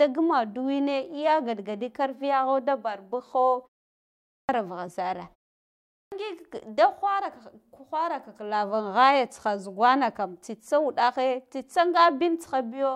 gumduwene ya galgaɗi karfiyagho da barbukgho whara bugha sare ngig da whara whara ka lava an ghaya tsiha zugwa na kam tsitsa uɗahe tsitsa ngabin tsiha biyo